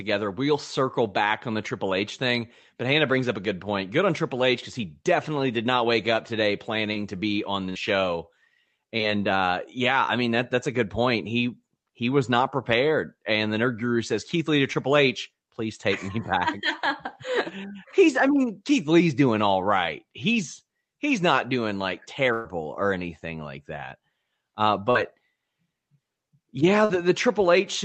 together. We'll circle back on the Triple H thing, but Hannah brings up a good point. Good on Triple H because he definitely did not wake up today planning to be on the show. And uh, yeah, I mean that that's a good point. He he was not prepared. And the nerd guru says, Keith Lee to Triple H, please take me back. he's I mean, Keith Lee's doing all right. He's he's not doing like terrible or anything like that. Uh, but yeah, the, the Triple H